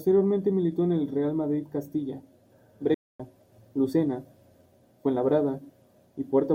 Posteriormente militó en el Real Madrid Castilla, Brescia, Lucena, Fuenlabrada y Puerta